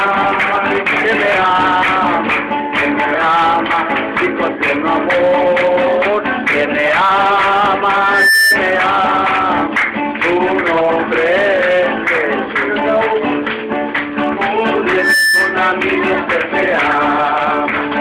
me que me ama, que me ama, y con amor. Que me ama, que me ama. Tu nombre es Jesús. Tú tienes una amiga que